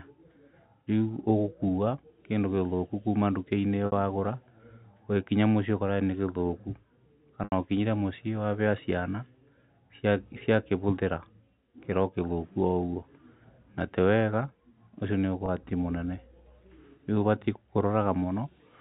Rĩu ũgũkua kĩndũ gĩthũku kuma nduka-inĩ ĩyo wagũra ũgĩkinya mũciĩ ũkore nĩ gĩthũku, kana ũkinyire mũciĩ na wabea ciana ciakĩbũthĩra kĩrĩ o kĩthũku o ũguo. Na ti wega ũcio nĩ ũgwati mũnene rĩu ũbatiĩ kũroraga mũno